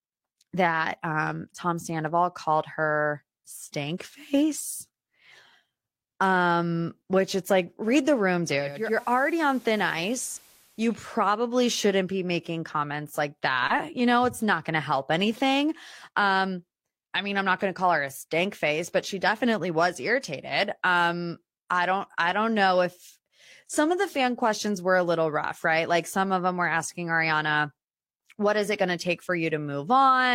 that um, Tom Sandoval called her stank face um, which it's like, read the room, dude. You're already on thin ice. You probably shouldn't be making comments like that. You know, it's not going to help anything. Um, I mean, I'm not going to call her a stink face, but she definitely was irritated. Um, I don't, I don't know if some of the fan questions were a little rough, right? Like some of them were asking Ariana, what is it going to take for you to move on?